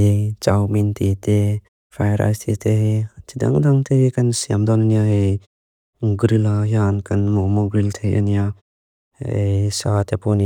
E tsao min tete, fried rice tete. Tidang-tang tete kan siyam danu niya e grilla, yaan kan momo grill tete niya. E saa tepo